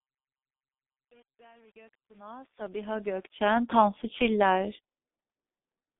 Akyol, Mübeccel Göktuna, Sabiha Gökçen, Tansu Çiller.